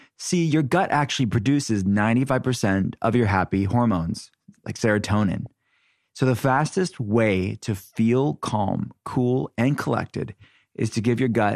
See, your gut actually produces 95% of your happy hormones, like serotonin. So, the fastest way to feel calm, cool, and collected is to give your gut